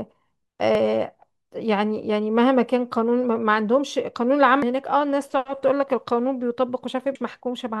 آه، يعني يعني مهما كان قانون ما ما عندهمش قانون العمل هناك اه الناس تقعد تقول لك القانون بيطبق ومش عارف ايه مش محكوم شبه